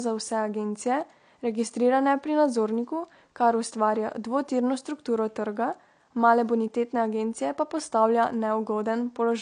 za vse agencije, registrirane pri nadzorniku, kar ustvarja dvotirno strukturo trga, male bonitetne agencije pa postavlja v neugoden